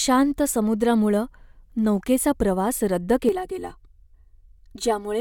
अशांत समुद्रामुळं नौकेचा प्रवास रद्द केला गेला, ज्यामुळं